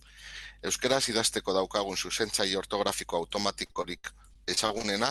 Euskaraz idazteko daukagun zuzentzaile ortografiko automatikorik ezagunena